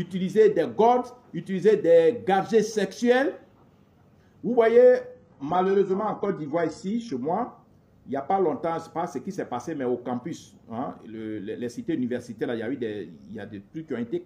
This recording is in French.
utiliser des godes, utiliser des gargées sexuels. Vous voyez, malheureusement, en Côte d'Ivoire, ici, chez moi, il n'y a pas longtemps, je ne sais pas ce qui s'est passé, mais au campus, hein, les, cités universitaires, il y a eu des, il y a des trucs qui ont été